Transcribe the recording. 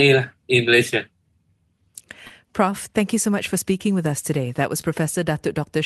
in Malaysia. Prof, thank you so much for speaking with us today. That was Professor Datuk Dr.